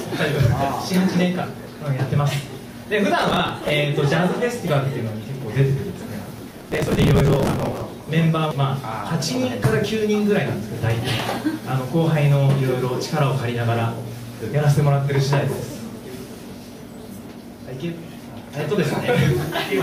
8年間やってます。で普段は、えーと、ジャズフェスティバルっていうのに結構出ててでそれでいろいろあのメンバーまあ、8人から9人ぐらいなんですけど大体あの後輩のいろいろ力を借りながらやらせてもらってる次第ですえっとですね